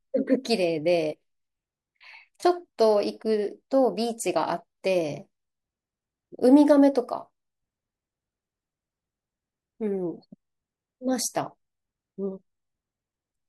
ごく綺麗で、ちょっと行くとビーチがあって、ウミガメとか、うん、いました。うん、